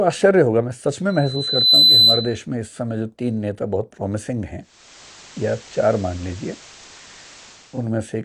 आश्चर्य होगा मैं सच में महसूस करता हूँ कि हमारे देश में इस समय जो तीन नेता बहुत प्रॉमिसिंग हैं या चार मान लीजिए उनमें से एक